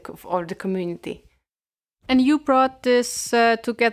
or the community. And you brought this uh, together